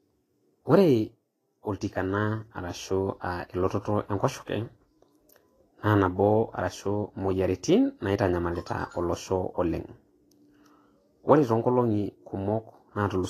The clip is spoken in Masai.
Ore oltikana arashu elototo enkoshoke na nabo ashu imoyiaritin naitanyamalita olosho oleng, ore tonkolongi kumok natulusoyie